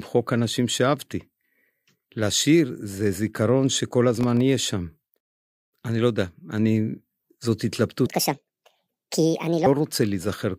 למחוק אנשים שאהבתי. לשיר זה זיכרון שכל הזמן יהיה שם. אני לא יודע, אני, זאת התלבטות קשה. כי אני לא רוצה להיזכר